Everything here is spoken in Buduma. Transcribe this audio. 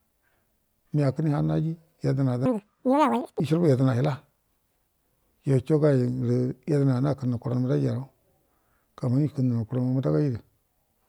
mega kəne halla yadəha dan ngə njili ngəde yaugayushultu inila wute gai ngərə yedəna nakəunə kuradan mbədai ja ga mani mukənnə kuramu mbədagai də